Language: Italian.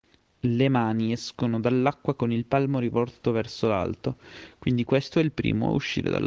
Le mani escono dall'acqua con il palmo rivolto verso l'alto, quindi questo è il primo ad uscire